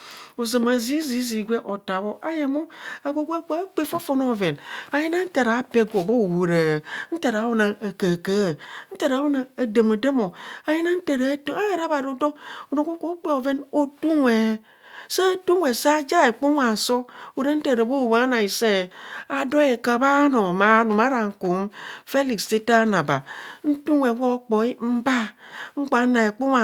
ozama zizizii gwe otabho ayemo agwo gwa kubho kpaa fofone oven ayina taa ra paa ego bhaahora nta ra aona akaha kaha nta ra aana ạdạạmạdạạmo əyina ahara bharodoo onoo gwo kubho okpaa bhoven hoo tuu nwe saa taa unwe saa ja hekpunwa aasọọ aron nta raa bhi bhana hisee adoo hekapee anoo maa anum ara kum felix tete anaba ntaa unwe gwo okpoi mbaa agba naa hekpunwa